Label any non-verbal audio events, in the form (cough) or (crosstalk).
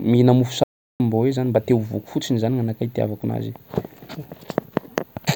mihina mofo aho mba hoe zany mba te ho voky fotsiny zany ny anakahy itiavako anazy. (noise)